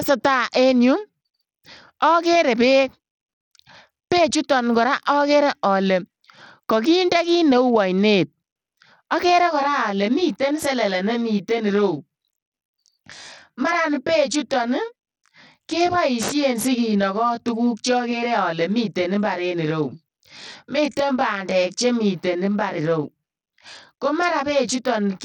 taa en yu okere beek, bechuton kiraa okere ole kokinde kit neu oinet, okere koraa ole miten selele nemiten ireu maran bechuton ii keboisien sikinoko tuguk chokere ole miten imbar en ireu, miten bandek chemiten imbar ireu komaran bechuton